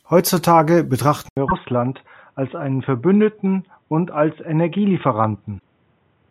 Heutzutage betrachten wir Russland als einen Verbündeten und als Energielieferanten.